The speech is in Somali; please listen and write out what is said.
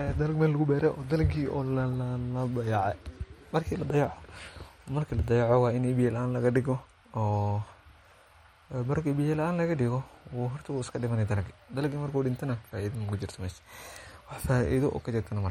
ee dalag meel lagu beeray oo dalagii oo la dayacay markii la dayaco waa inay biyo laan laga dhigo oo markii biyo laan la dhigo hort u iska dhimani dalagii. Dalagii marku dhinto neh faa iido makujirto meesh ,waax faa iido kajirto neh